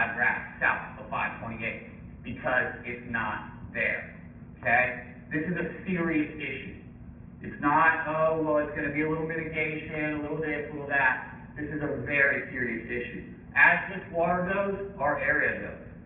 live grass south of 528 because it's not there. Okay? This is a serious issue. It's not, oh, well, it's going to be a little mitigation, a little this, a little that. This is a very serious issue. As this water goes, our area goes.